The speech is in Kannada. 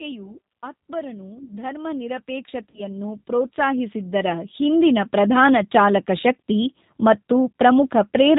ಆಕೆಯು ಅಕ್ಬರನು ಧರ್ಮನಿರಪೇಕ್ಷತೆಯನ್ನು ಪ್ರೋತ್ಸಾಹಿಸಿದ್ದರ ಹಿಂದಿನ ಪ್ರಧಾನ ಚಾಲಕಶಕ್ತಿ ಮತ್ತು ಪ್ರಮುಖ